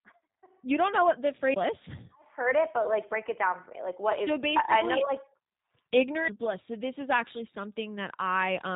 You don't know what the phrase bliss." I've heard it, but like, break it down for me. Like, what? So is, basically, I, know, like ignorance is bliss. So this is actually something that I